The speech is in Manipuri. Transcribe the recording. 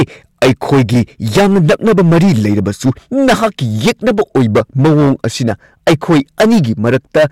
ꯑꯩꯈꯣꯏꯒꯤ ꯌꯥꯝꯅ ꯅꯛꯅꯕ ꯃꯔꯤ ꯂꯩꯔꯕꯁꯨ ꯅꯍꯥꯛꯀꯤ ꯌꯦꯛꯅꯕ ꯑꯣꯏꯕ ꯃꯑꯣꯡ ꯑꯁꯤꯅ ꯑꯩꯈꯣꯏ ꯑꯅꯤꯒꯤ ꯃꯔꯛꯇ